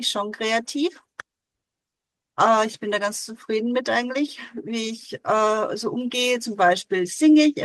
mich schon kreativ. Äh, ich bin da ganz zufrieden mit eigentlich, wie ich äh, so umgehe. Zum Beispiel singe ich